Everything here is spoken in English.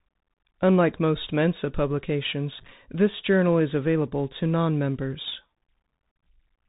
Unlike most Mensa publications, this journal is available to non-members.